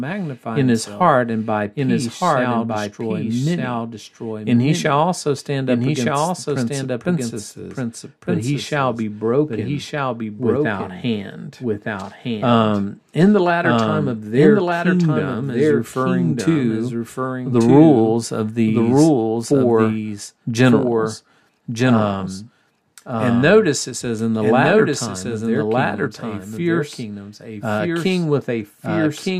magnify himself in his heart, and by peace shall destroy many. And he shall also stand up against the prince of princesses, but he shall be broken without hand. Um, in the latter time of their kingdom is referring to the rules of these four generals. Um, and notice it says, in the latter time of their kingdoms, a fierce uh, king